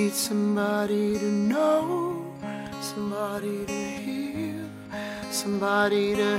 somebody to know, somebody to hear somebody to